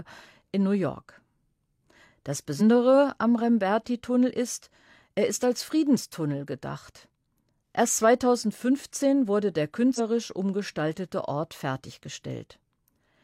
in New York. Das Besondere am Remberti-Tunnel ist, er ist als Friedenstunnel gedacht. Erst 2015 wurde der künstlerisch umgestaltete Ort fertiggestellt.